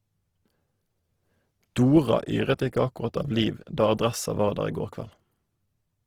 Dora yret ikke akkurat av liv da adressa var der i går kveld.